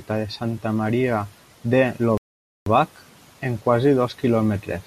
de Santa Maria de l'Obac en quasi dos quilòmetres.